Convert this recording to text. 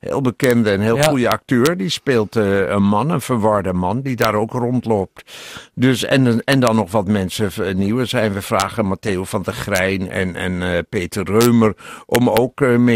heel bekende en heel goede acteur. Die speelt eh, een man, een verwarde man, die daar ook rondloopt. Dus, en, en dan nog wat mensen nieuwe zijn. We vragen Matteo van der Grijn en, en eh, Peter Reumer om ook eh, mee